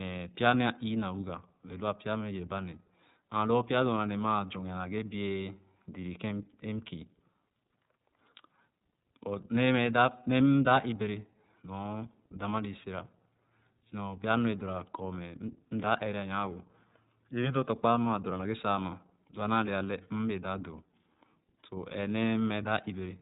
pya nee iì na wugah a lua pya nee a mɛ yereba ne aaloo pya doona nee ma zorgea nage bìa zii zii kèn m kii but nee m dap nee m dap ìbere nor dam alì síra nor kor pya nu a dora kor m dap ɛrɛ a nya-woh even do tɔ̃kpa mɛ dora nage sa ama lo anaale ale mm bee dap doo so eeh nee m dap èbere